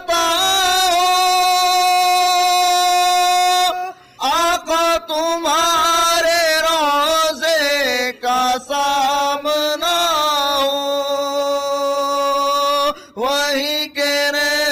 आका तुम्हारे रोजे का सामना हो वही के